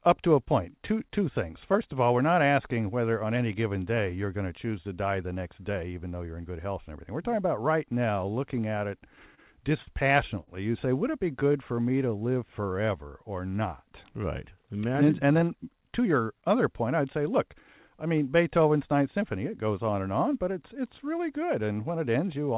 Up to a point. Two two things. First of all, we're not asking whether on any given day you're going to choose to die the next day, even though you're in good health and everything. We're talking about right now, looking at it dispassionately. You say, would it be good for me to live forever or not? Right. Imagine. And, and then to your other point, I'd say, look, I mean, Beethoven's Ninth Symphony, it goes on and on, but it's it's really good. And when it ends, you